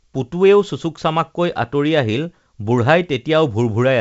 পুতুৱেও চুচুকচামাককৈ আঁতৰি আহিল বুঢ়াই তেতিয়াও ভোৰভোৰাই